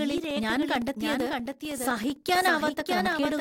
ഈ രേഖകളിൽ ഞാൻ കണ്ടെത്തിയത് സഹിക്കാനാവാത്ത ക്രമക്കേടുകളാ!